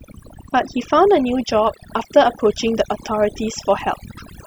but he found a new job after approaching the authorities for help